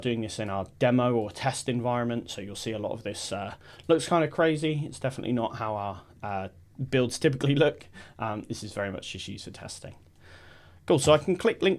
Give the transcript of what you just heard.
doing this in our demo or test environment, so you'll see a lot of this uh, looks kind of crazy. It's definitely not how our uh, builds typically look. Um, this is very much just used for testing. Cool, so I can click link